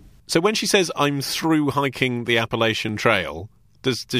So when she says I'm through hiking the Appalachian Trail, does does